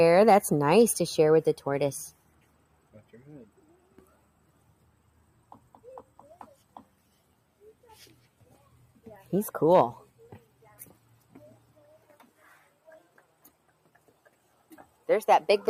share. That's nice to share with the tortoise. He's cool. There's that big